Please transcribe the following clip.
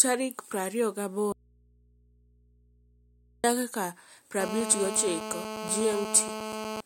tarik 28 dakika 59 GMT).